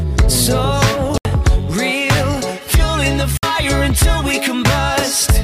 So real Fueling the fire until we combust